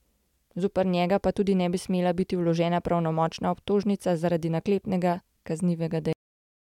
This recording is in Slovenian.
Zoper njega pa tudi ne bi smela biti vložena pravnomočna obtožnica zaradi naklepnega kaznivega